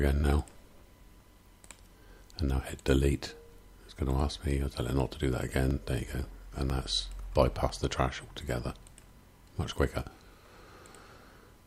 again now, and now hit delete, it's going to ask me, I'll tell it not to do that again, there you go, and that's bypassed the trash altogether, much quicker.